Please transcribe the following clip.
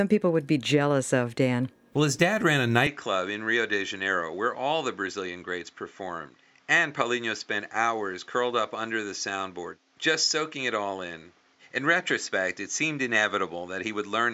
people would be jealous of, Dan. Well, his dad ran a nightclub in Rio de Janeiro where all the Brazilian greats performed. And Paulinho spent hours curled up under the soundboard, just soaking it all in. In retrospect, it seemed inevitable that he would learn